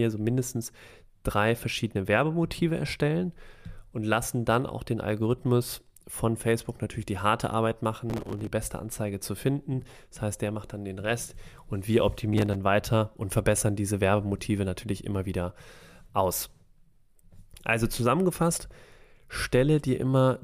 so mindestens drei verschiedene Werbemotive erstellen und lassen dann auch den Algorithmus von Facebook natürlich die harte Arbeit machen, um die beste Anzeige zu finden. Das heißt, der macht dann den Rest und wir optimieren dann weiter und verbessern diese Werbemotive natürlich immer wieder aus. Also zusammengefasst, stelle dir immer